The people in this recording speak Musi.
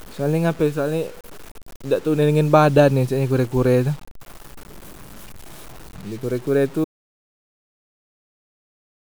soale ngape soale dak tuna dengan badan e cak e kure- kure tu, ji kure- kure tu